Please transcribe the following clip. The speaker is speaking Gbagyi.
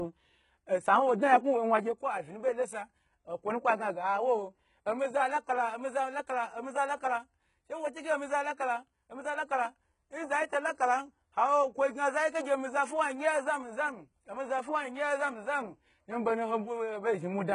osan ho bo dna nyan knu hoyi wan gye kwo avi nu bo lo sa, okwo nu kwa gna ge awo omi za omiza lakala omi zalakala omiza laka kala she kwo chige omi za lakala n za yi to lakalan awo kwo gna zayi ge gyemi za fuwa na gyiya zam zam omiza fuwa nu gyi ya zam zam nbonu nhonu bo zhni mu